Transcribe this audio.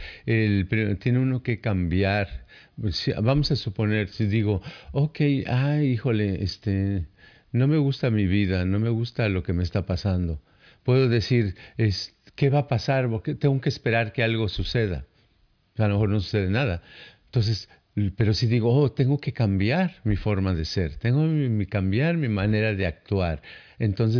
el, tiene uno que cambiar. Vamos a suponer, si digo, ok, ay, híjole, este, no me gusta mi vida, no me gusta lo que me está pasando. Puedo decir, es, ¿qué va a pasar? Porque tengo que esperar que algo suceda. A lo mejor no sucede nada. Entonces, pero si digo, oh, tengo que cambiar mi forma de ser, tengo que cambiar mi manera de actuar. Entonces,